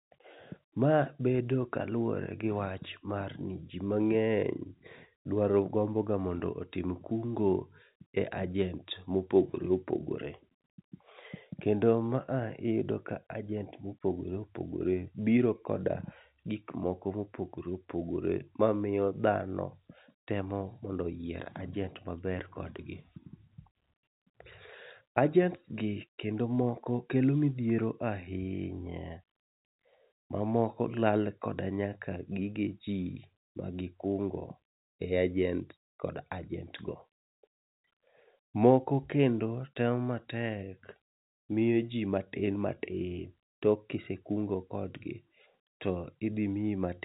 Ma bedo kaluwore gi wach mar ni ji mang'eny dwaro gomboga mondo otim kungo e ajent mopogore opogore. Kendo ma a iyudo ka ajent mopogore opogore biro koda gikmoko mopogore opogore mamiyo dhano temo mondo oyier ajent moromore kodgi. Ajent gi moko kelo midhiero ahinya. Ma moko lal nyaka koda gige ji ma gikungo e ajent kod ajent go. Moko kendo temo matek miyo ji matin matin. Tok kise kungo kodgi to idhi miyi matin